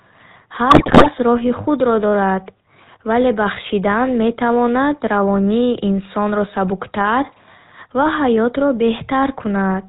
Ҳар кас роҳи худро дорад, вале бахшидан метавонад равонии инсонро сабуктар ва ҳаётро беҳтар кунад.